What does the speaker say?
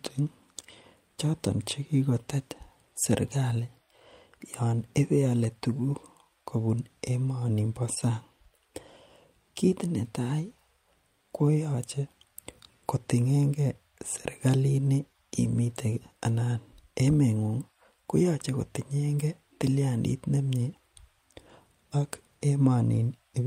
choton chekikotet serkali yoon ibeole tuguk kobun emoni bo sang kit netai koyoche kotingengee serkalini imiten anan emengungi koyoche kotingengee tiliandit nemie ak emonin